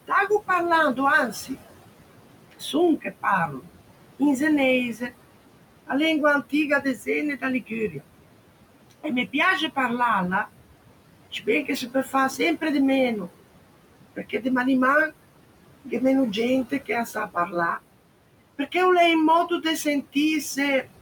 Staggo parlando, ançi, son che parlo in zeneise, a lengua antiga de Zena e da Liguria, e me piaxe parlâla, sciben che se peu fâ sempre de meno perché de maniman gh'é meno gente che â sa parlâ, perché o l'é un mòddo de sentîse